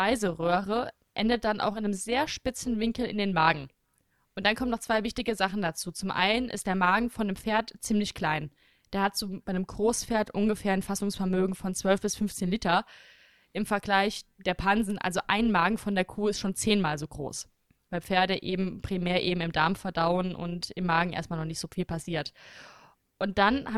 Speiseröhre endet dann auch in einem sehr spitzen Winkel in den Magen. Und dann kommen noch zwei wichtige Sachen dazu. Zum einen ist der Magen von einem Pferd ziemlich klein. Der hat so bei einem Großpferd ungefähr ein Fassungsvermögen von 12 bis 15 Liter. Im Vergleich der Pansen, also ein Magen von der Kuh ist schon zehnmal so groß. Weil Pferde eben primär eben im Darm verdauen und im Magen erstmal noch nicht so viel passiert. Und dann haben